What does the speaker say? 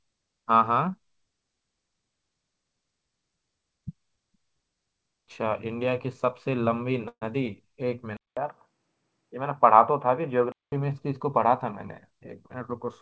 हाँ हाँ अच्छा इंडिया की सबसे लंबी नदी एक मिनट यार ये मैंने पढ़ा तो था भी ज्योग्राफी में इस चीज को पढ़ा था मैंने एक मिनट रुको